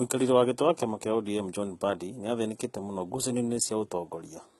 Mũikarĩri gĩtĩ wa kĩama kĩa ODM John Mbadi nĩ athĩnĩkĩte mũno ngucanio-inĩ cia ũtongoria